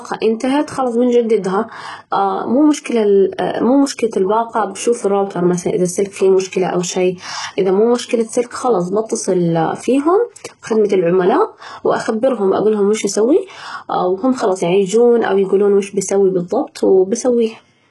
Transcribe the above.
انتهت، خلص بنجددها، مو مشكلة ال مو مشكلة الباقة بشوف الراوتر مثلاً إذا السلك فيه مشكلة أو شي، إذا مو مشكلة سلك، خلاص بتصل فيهم خدمة العملاء وأخبرهم، وأجول لهم وش أسوي؟ خلاص يعني يجون أو يجولون وش بسوي بالضبط وبسويه.